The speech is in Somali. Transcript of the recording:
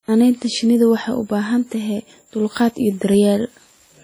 Xannaanada shinnidu waxay u baahan tahay dulqaad iyo daryeel.